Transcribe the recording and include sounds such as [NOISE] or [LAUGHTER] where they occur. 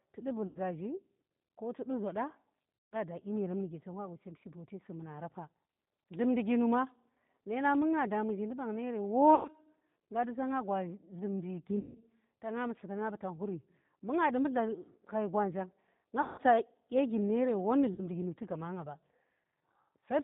tu du bilghazhi [UNINTELLIGIBLE] tudu zoda tuda da gwa chem shi bote si muna raafa dlumndi guni ma leenda mbu nga da muzhindi bang nere won, ngga du ta nga gwa dlumndi gini tanga masa tenga ba tong khuri mbu nga du mbu dler ghai gwaanjang ngam masa dye gei nere won au dlumndi ginu tu gaama nga ba. Sarchi